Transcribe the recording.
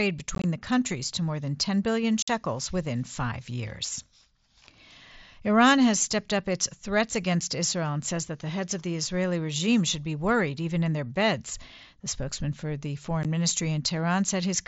between the countries to more than 10 billion shekels within five years. Iran has stepped up its threats against Israel and says that the heads of the Israeli regime should be worried, even in their beds. The spokesman for the foreign ministry in Tehran said his